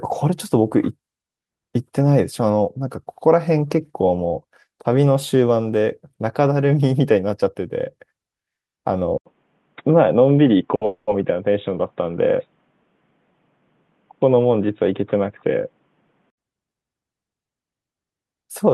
これちょっと僕い行ってないでしょ。あの、なんかここら辺結構もう旅の終盤で中だるみみたいになっちゃってて、あの、まあ、のんびり行こうみたいなテンションだったんで、ここの門実は行けてなくて、そ